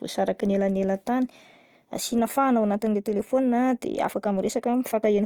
ny elanelan-tany, asiana fahana ao anatin'le telefona de afaka miresaka, mifankaheno